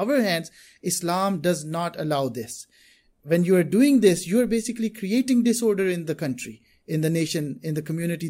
our hands islam does not allow this when you are doing this you are basically creating disorder in the country in the nation in the community